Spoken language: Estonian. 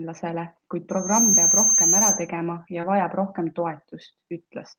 jeemenlasele, kuid programm peab rohkem ära tegema ja vajab rohkem toetust, ütles